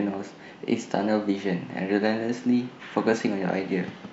is tunnel vision and relentlessly focusing on your idea